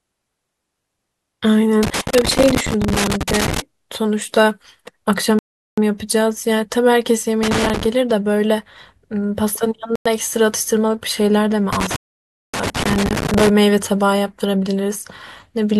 Aynen. Ya bir şey düşündüm ben bir de sonuçta akşam yapacağız. Yani tabii herkes yemeğini yer gelir de böyle ım, pastanın yanına ekstra atıştırmalık bir şeyler de mi alsak? Yani böyle meyve tabağı yaptırabiliriz. Ne